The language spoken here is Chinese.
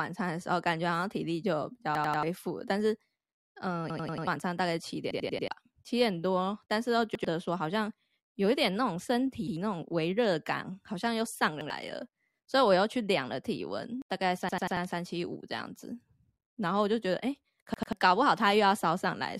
晚餐的时候，感觉好像体力就比较恢复，但是，嗯，因为我吃晚餐大概七点多吧，七点多，但是又觉得说好像有一点那种身体那种微热感，好像又上来了，所以我又去量了体温，大概三七三、三七五这样子，然后我就觉得，哎，可能搞不好它又要烧上来，